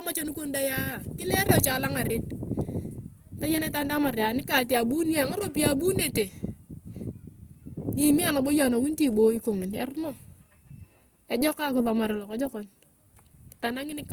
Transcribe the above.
cha nikon dae kilere cha alongaren toyen itaan daang atamar nika ati abunia ngaropiyae ayaunete nyimie nabo iyong anawi niti iboyi kongina eruno. Ejok akisomare lokojokom kitanangi